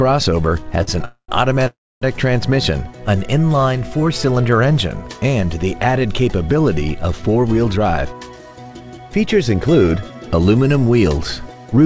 crossover has an automatic transmission, an inline four-cylinder engine, and the added capability of four-wheel drive. Features include aluminum wheels, roof